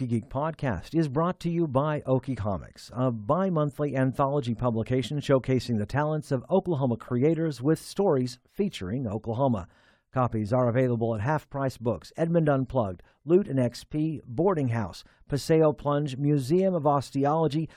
Geek podcast is brought to you by Okie Comics, a bi monthly anthology publication showcasing the talents of Oklahoma creators with stories featuring Oklahoma. Copies are available at Half Price Books, Edmond Unplugged, Loot and XP, Boarding House, Paseo Plunge, Museum of Osteology,